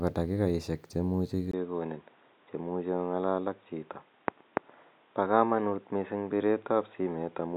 ko dakikaishek che muchi kekonin che muchi ong'alal ak chito. Pa kamanuut missing' kora piret ap simet amu